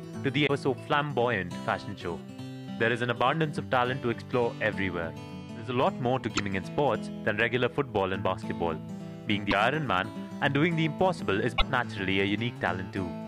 to the ever so flamboyant fashion show. There is an abundance of talent to explore everywhere. There's a lot more to gaming and sports than regular football and basketball. Being the Iron Man and doing the impossible is but naturally a unique talent too.